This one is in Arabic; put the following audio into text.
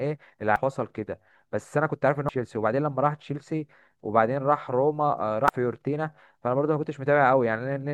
ايه العالميه وصل كده بس انا كنت عارف ان هو تشيلسي وبعدين لما راح تشيلسي وبعدين راح روما آه، راح فيورتينا فانا برضه ما كنتش متابع قوي يعني لان